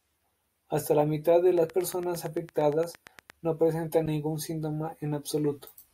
Hasta la mitad de las personas afectadas no presenta ningún síntoma en absoluto.